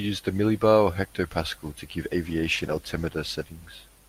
use the millibar or hectopascal to give aviation altimeter settings.